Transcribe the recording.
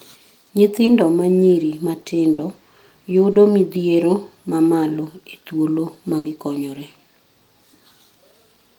Nyithindo manyiri matindi yudo modhiero mamalo e thuolo magi konyore.